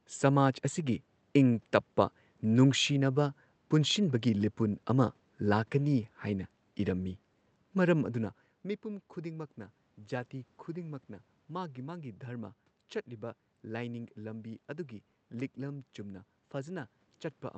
ꯁꯃꯥꯖ ꯑꯁꯤꯒꯤ ꯏꯪ ꯇꯞꯄ ꯅꯨꯡꯁꯤꯅꯕ ꯄꯨꯟꯁꯤꯟꯕꯒꯤ ꯂꯤꯄꯨꯟ ꯑꯃ ꯂꯥꯛꯀꯅꯤ ꯍꯥꯏꯅ ꯏꯔꯝꯃꯤ ꯃꯔꯝ ꯑꯗꯨꯅ ꯃꯤꯄꯨꯝ ꯈꯨꯗꯤꯡꯃꯛꯅ ꯖꯥꯇꯤ ꯈꯨꯗꯤꯡꯃꯛꯅ ꯃꯥꯒꯤ ꯃꯥꯒꯤ ꯙꯔꯃ ꯆꯠꯂꯤꯕ ꯂꯥꯏꯅꯤꯡ ꯂꯝꯕꯤ ꯑꯗꯨꯒꯤ ꯂꯤꯛꯂꯝ ꯆꯨꯝꯅ ꯐꯖꯟꯅ ꯆꯠꯄ